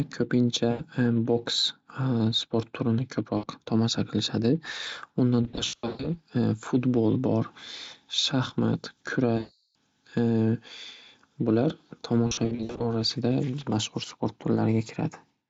ko'pincha boks sport turini ko'proq tomosha qilishadi. Undan tashqari fudbol bor, shaxmat, kurash bular tomoshabinlar orasida mashxur sport turlariga kiradi.